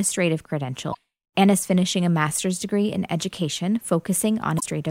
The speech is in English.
administrative credential and is finishing a master's degree in education focusing on administrative